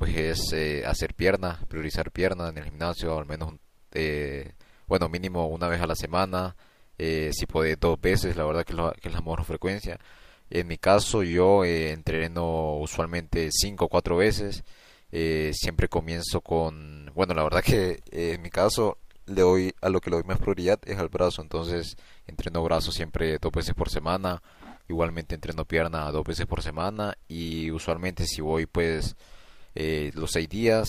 pues es eh, hacer piernas priorizar piernas en el gimnasio, al menos, eh, bueno, mínimo una vez a la semana, eh, si puede dos veces, la verdad que, lo- que es la mejor frecuencia. En mi caso yo eh, entreno usualmente cinco o cuatro veces, eh, siempre comienzo con, bueno, la verdad que eh, en mi caso le doy a lo que le doy más prioridad es al brazo, entonces entreno brazo siempre dos veces por semana. Igualmente entreno pierna dos veces por semana y usualmente si voy pues eh, los seis días